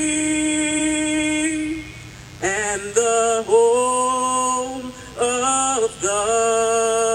free and the home of the